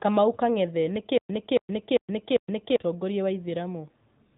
Kamau kang’ethe: Nĩkĩĩ mũtongoria wa itheramu